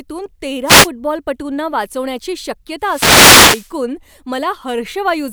तेरा फुटबॉलपटूंना वाचवण्याची शक्यता असल्याचे ऐकून मला हर्षवायू